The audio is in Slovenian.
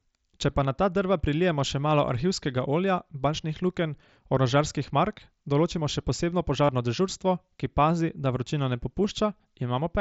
Če pa na ta drva prilijemo še malo arhivskega olja, bančnih lukenj, orožarskih mark, določimo še posebno požarno dežurstvo, ki pazi, da vročina ne popušča, imamo